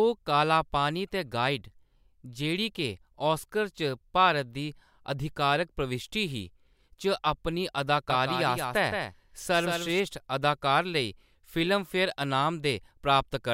ओह्‌‌ काला पानी ते गाइड, जेह्‌ड़ी के ऑस्कर च भारत दी आधिकारक प्रविश्टी ही, च अपनी अदाकारी आस्तै सर्वस्रेश्ठ अदाकार लेई फिल्मफेयर इनाम दे प्राप्तकर्ता